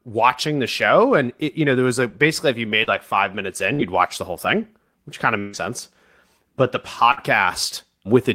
watching the show and it, you know, there was like basically if you made like five minutes in, you'd watch the whole thing, which kind of makes sense. But the podcast with the